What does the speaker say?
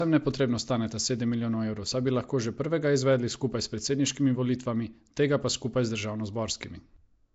nepotrebno staneta sedem milijonov evrov, saj bi lahko že prvega izvedli skupaj s predsedniškimi volitvami, tega pa skupaj z državnozborskimi!